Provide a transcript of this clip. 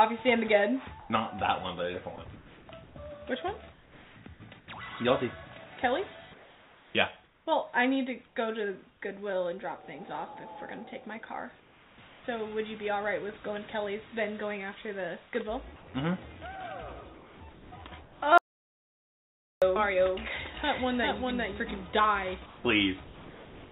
stand again. Not that one, but a different one. Which one? Yossi. Kelly's? Yeah. Well, I need to go to Goodwill and drop things off if we're going to take my car. So would you be all right with going to Kelly's, then going after the Goodwill? Mm-hmm. Oh, Mario. That one that you can freaking die. Please.